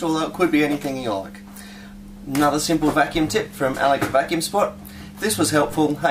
although it could be anything you like. Another simple vacuum tip from Alex Vacuum Spot. If this was helpful, hey